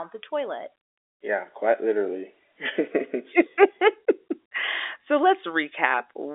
the toilet. Yeah, quite literally. so let's recap.